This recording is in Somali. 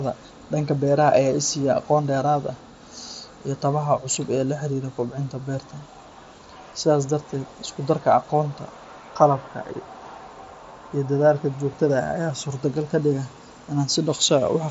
dhanka beeraha ayaa i siiya aqoon dheeraad ah iyo tabaha cusub ee la xiriira kobcinta beerta. Sidaas darteed, isku darka aqoonta, qalabka, iyo dadaalka joogtada ah ayaa suurto gal ka dhiga in aan si dhaqso ah u